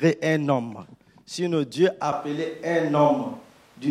un homme. Sinon, Dieu a appelé un homme du